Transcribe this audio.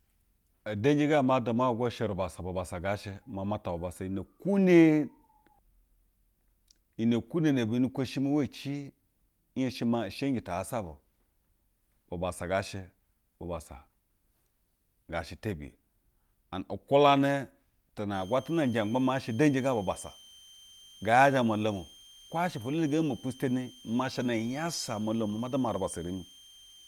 Edenji ga ama duma hwuyɛ go shɛ rubassa ngaa shɛ umamata bubassa iyi nɛ kuune. Iyi nɛ kwune ne egwunukwoshi mu uwa ci, nhenshi usheyinji to zasa ba o bubassa ngaa shɛ. Bubassa ngaa shɛ tebiye and nkwulanɛ tu na agwatana njɛ ma gbaa nshɛ denji ga bubassa. Ngaa yajɛ amɛ olom. Kwo yaa shɛ ofwo elele ngee meme pushteni ima nsha iyi unyasa amɛ olonu maa ma duma rubassa ri mi